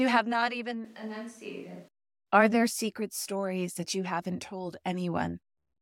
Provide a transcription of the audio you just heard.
you have not even enunciated? Are there secret stories that you haven't told anyone